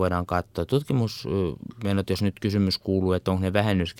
voidaan katsoa. Tutkimusmenot, jos nyt kysymys kuuluu, että onko ne vähennyskelpoisia,